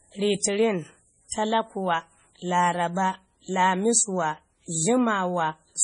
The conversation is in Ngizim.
Ritərin, tətakuwa, laarraba, laamisuwa, Dtəmaawa,